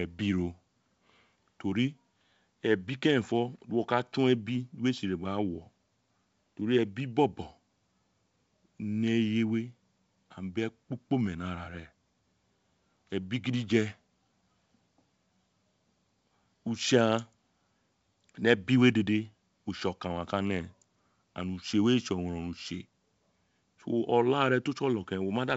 ebi ro to ri ebi kerenfo di wo ka tson ebi di wo ka tson ebi di uwo ee si re gba wo to ri ebi bobo ni eyewe aghan bi ekpik pome, ni ara ren ebi gidiye utse okan owun aghaan ka ne utse tsi onokeren wo utse okre ti o tsi onokeren wo ma da